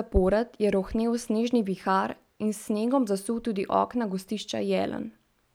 zapored je rohnel snežni vihar in s snegom zasul tudi okna gostišča Jelen.